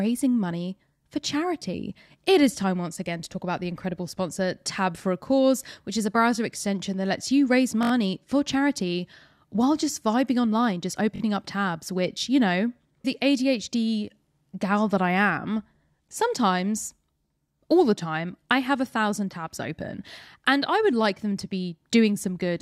raising money for charity. It is time once again to talk about the incredible sponsor Tab for a Cause, which is a browser extension that lets you raise money for charity while just vibing online, just opening up tabs, which, you know, the ADHD gal that I am, sometimes, all the time, I have a thousand tabs open. And I would like them to be doing some good